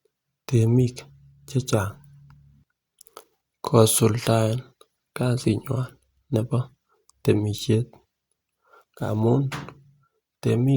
temik chechang kisuldaen kasinywan nebo temishet amun temik